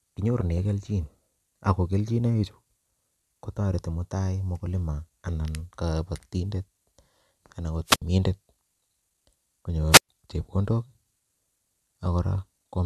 kinyorune kelchin. Ago kelchinek ichu, kotoreti mutai mkulima anan kabatindet, anan ko temindet konyor chepkondok, akora ko